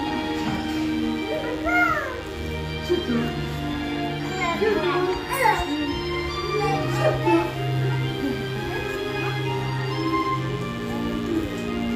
不会。